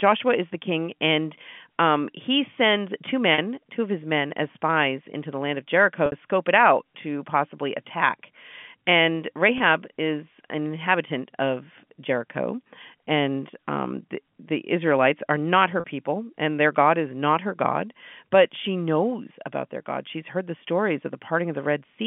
Joshua is the king, and um, he sends two men, two of his men, as spies into the land of Jericho to scope it out to possibly attack. And Rahab is an inhabitant of Jericho, and um, th- the Israelites are not her people and their God is not her God, but she knows about their God. She's heard the stories of the parting of the Red Sea